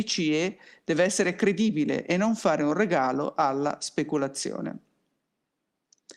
BCE deve essere credibile e non fare un regalo alla speculazione.